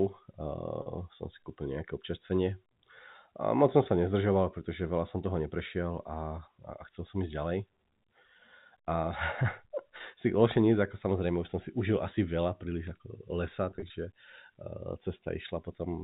uh, som si kúpil nejaké občerstvenie, a moc som sa nezdržoval, pretože veľa som toho neprešiel a, a chcel som ísť ďalej. A z tých Olšeníc, ako samozrejme, už som si užil asi veľa, príliš ako lesa, takže e, cesta išla potom